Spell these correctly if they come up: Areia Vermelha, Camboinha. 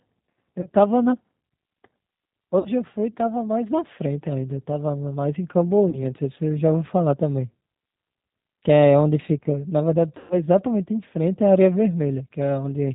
Eu tava na. Hoje eu fui, tava mais na frente ainda, eu tava na- mais em Camboinha, não sei se eu já ouvi falar também. Que é onde fica, na verdade, eu tava exatamente em frente à Areia Vermelha, que é onde